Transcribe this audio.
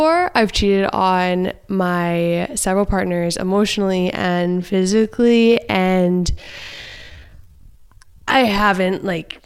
before. I've cheated on my several partners emotionally and physically. And I haven't like